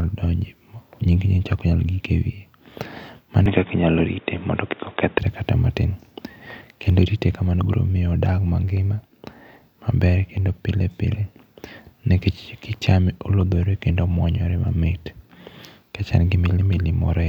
donje. ngích ok nyal gik e wiye. Mano e kaka inyalo rite mondo kik okethore kata matin. Kendo rite kamano biro miyo odag mangima, maber kendo pile pile. Nikech kichame olodhore kendo omwonyore mamit. Nikech en gi milimili moro e